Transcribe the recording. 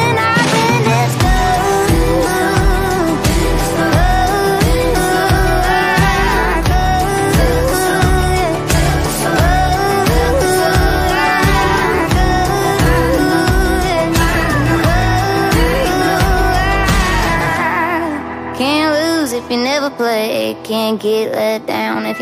If you never play, it can't get let down if